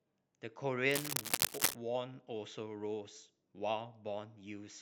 the Korean won also rose while bond yields